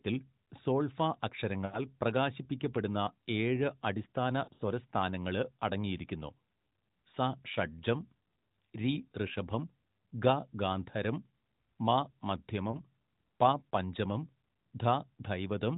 sol-fa അക്ഷരങ്ങളാൽ പ്രകാശിപ്പിക്കപ്പെടുന്ന ഏഴ് അടിസ്ഥാന സ്വരസ്ഥാനങ്ങള് അടങ്ങിയിരിക്കുന്നു, സ ഷഡ്ജം, രി ഋഷഭം, ഗ ഗാന്ധരം, മ മധ്യമം, പ പഞ്ചമം, ധ ധൈവതം,